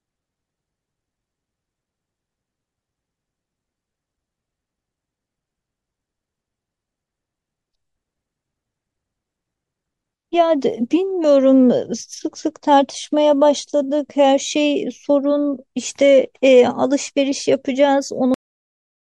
Ya de- bilmiyorum sık sık tartışmaya başladık. Her şey sorun işte e, alışveriş yapacağız. Onu